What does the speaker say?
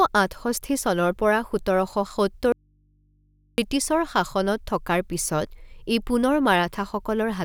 আঠষষ্ঠি চনৰ পৰা সোতৰশ সত্তৰ ব্ৰিটিছৰ শাসনত থকাৰ পিছত, ই পুনৰ মাৰাঠাসকলৰ